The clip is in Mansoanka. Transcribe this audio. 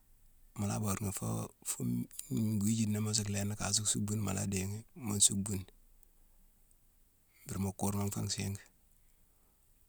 mu la boode ghi fo fu-n-gwijinaa mu su lééni ka su suckbu ni, mu la dééghi muu nsuckbu ni. Mburu mu kurma nfé nsiingi.